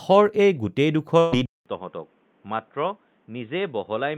কাষৰ এই গোটেইডোখৰ দি দিম তঁহতক মাত্ৰ নিজে বহলাই মেলি